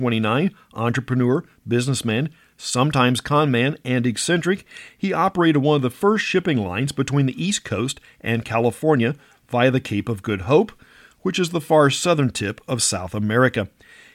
entrepreneur, businessman, sometimes conman, and eccentric. He operated one of the first shipping lines between the East Coast and California via the Cape of Good Hope, which is the far southern tip of South America.